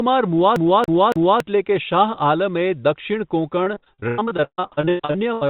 મુઆઝ્ઝમ એટલે કે શાહ આલમે દક્ષિણ કોંકણ, રામદરા અને અન્ય